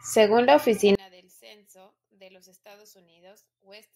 Según la Oficina del Censo de los Estados Unidos, West